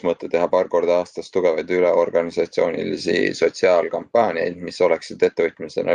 mõte teha paar korda aastas tugevaid üleorganisatsioonilisi sotsiaalkampaaniaid, mis oleksid ettevõtmistena